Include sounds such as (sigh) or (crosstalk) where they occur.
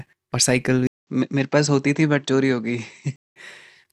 और साइकिल भी मे मेरे पास होती थी बट चोरी हो गई। (laughs)